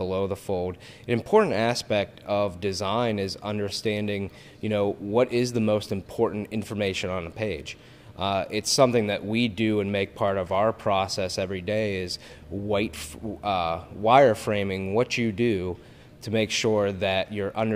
below the fold an important aspect of design is understanding you know what is the most important information on a page uh, it's something that we do and make part of our process every day is white uh, wireframing what you do to make sure that you're